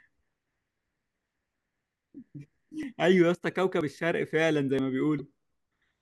ايوه يا اسطى كوكب الشرق فعلا زي ما بيقولوا